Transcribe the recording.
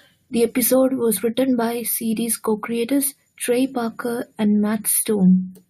The episode was written by series co-creators Trey Parker and Matt Stone.